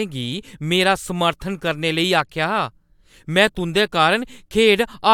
गी मेरा समर्थन करने लेई आखेआ हा ! में तुंʼदे कारण खेढ